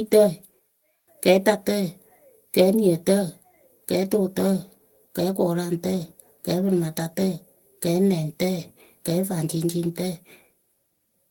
kɛɛtatayǝ kɛɛniǝtǝyǝ, kɛɛtʊtǝyǝ, kɛɛkʊʊraŋtǝyǝ, kɛɛpɨrɩmatatǝyǝ, kɛɛnɛŋtǝyǝ, kɛɛfaŋceŋceŋtǝyǝ,